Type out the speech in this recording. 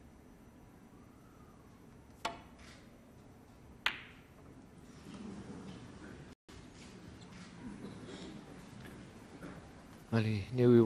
Well, he knew he